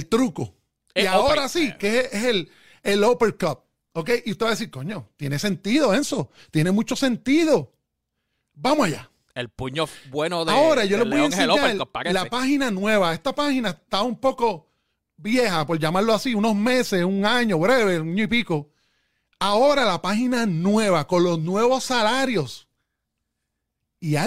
truco. Y ahora sí, que es, el, el Upper Cup. ¿Ok? Y usted va a decir, coño, tiene sentido, eso. Tiene mucho sentido. Vamos allá. El puño bueno de. Ahora, yo le voy a enseñar la página nueva. Esta página está un poco vieja, por llamarlo así, unos meses, un año, breve, un año y pico. Ahora la página nueva, con los nuevos salarios. Y